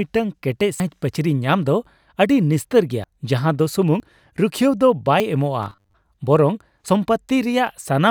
ᱢᱤᱫᱴᱟᱝ ᱠᱮᱴᱮᱡ ᱥᱟᱹᱦᱤᱡ ᱯᱟᱹᱪᱨᱤ ᱧᱟᱢ ᱫᱚ ᱟᱹᱰᱤ ᱱᱤᱥᱛᱟᱹᱨ ᱜᱮᱭᱟ ᱡᱟᱦᱟᱸ ᱫᱚ ᱥᱩᱢᱩᱝ ᱨᱩᱠᱷᱤᱭᱟᱹᱣ ᱫᱚ ᱵᱟᱭ ᱮᱢᱚᱜ ᱼᱟ, ᱵᱚᱨᱚᱝ ᱥᱚᱢᱯᱚᱛᱛᱤ ᱨᱮᱭᱟᱜ ᱥᱟᱱᱟᱢ